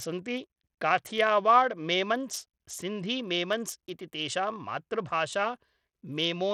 सन्ति, काथियावाड् मेमन्स् सिन्धी मेमन्स् इति तेषां मातृभाषा